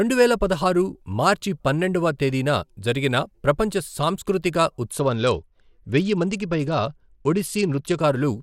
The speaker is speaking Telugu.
రెండువేల పదహారు మార్చి పన్నెండవ తేదీన జరిగిన ప్రపంచ సాంస్కృతిక ఉత్సవంలో, వెయ్య మందికి పైగా ఒడిస్సీ నృత్యకారులు